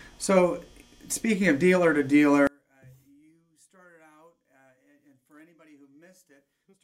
so speaking of dealer to dealer, uh, you started out, uh, and for anybody who missed it,